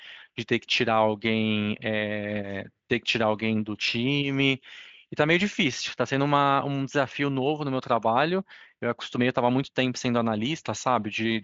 de ter que tirar alguém, é, ter que tirar alguém do time. E tá meio difícil, tá sendo uma, um desafio novo no meu trabalho. Eu acostumei, eu estava muito tempo sendo analista, sabe, de,